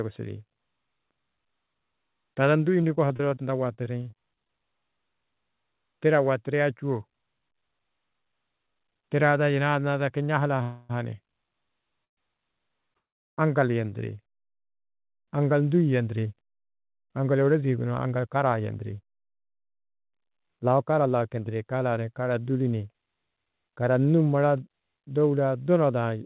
yogusidi. Tada ndû yunu kohuduroo tunda watirĩ? Tira watiria čûo. Tira ada yina anna ada kiñahula-ã ni aŋgal yendiri. Aŋgal ndûi yendiri? Aŋgal ôrozi-ĩ gunú karaa yendiri, lau kara lau kendiri, kara ni kara dûli ni kara nû mura dôulaa dunoda-ã.